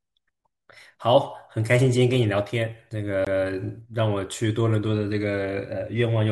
好，很开心今天跟你聊天，那个让我去多伦多的这个呃愿望又